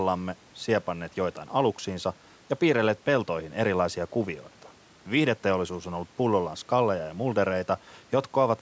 pallollamme, siepanneet joitain aluksiinsa ja piirrelleet peltoihin erilaisia kuvioita. Viihdeteollisuus on ollut pullollaan skalleja ja muldereita, jotka ovat